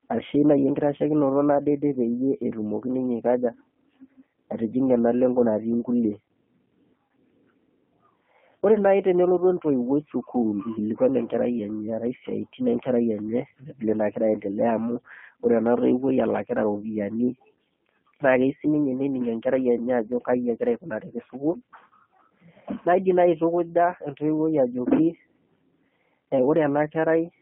ashu naji enkitashekinoto nadede peyie etumoki ninye aikaja , atijinga ena lengo natii nkulie. Ore nai tenelotu entoiwuoi sukuul ikilikwanu enkerai enye, arake siatin enkerai enye vile nagira aendelea , amu ore ena toiwuoi elakita ropiyiani naa keyieu sininye nening enkerai enye ajo kaji egira aikunari te sukuul . Naa indim naji aitukuja entoiwuoi ajoki ore ena kerai